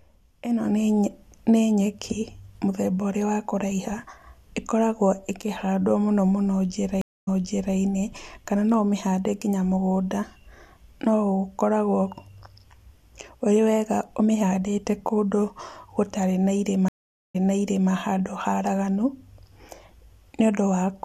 Ĩno nĩ nĩ nyeki, mũthemba ũrĩa wa kũraiha. Ĩkoragwo ĩkĩhandwo mũno mũno njĩra-inĩ, kana no ũmĩhande nginya mũgũnda. No ũkoragwo ũrĩ wega ũmĩhandĩte kũndũ gũtarĩ na irĩma, handũ haraganu, nĩ ũndũ wa